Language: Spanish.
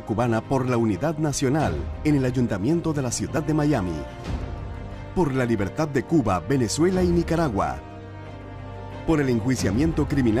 Cubana por la Unidad Nacional en el Ayuntamiento de la Ciudad de Miami. Por la libertad de Cuba, Venezuela y Nicaragua. Por el enjuiciamiento criminal